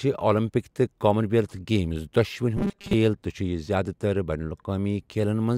چھِ اولمپک تہٕ Commonwealth Games دۄشونی ہُنٛد کھیل تہٕ چھُ یہِ زِیٛادٕ تر بین الاقوٲمی کھیلَن منٛز